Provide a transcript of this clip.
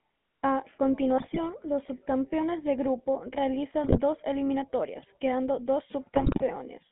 A continuación los subcampeones de grupo realizan dos eliminatorias, quedando dos subcampeones.